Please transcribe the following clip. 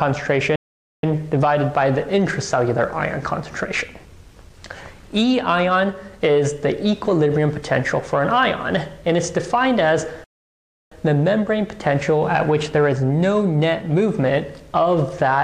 concentration divided by the intracellular ion concentration. E ion is the equilibrium potential for an ion, and it's defined as the membrane potential at which there is no net movement of that